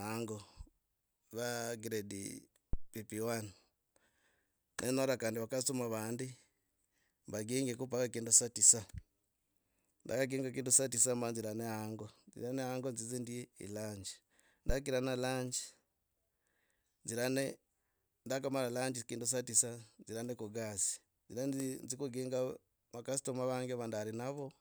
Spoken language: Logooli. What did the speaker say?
hang ova grade, pp1. nenyora kandi va custmore vandi mbagigeko mpaka kindu saa tisa ndakhakinga kindu saa tisa maanzirane hango, ndakirana hako nditse ndye elunch ndakirana lunch nzirane ndakamala lunch kindu saa tisa nzirane kugasi nzi. nzi kuginga macustomer vang ova ndari navo,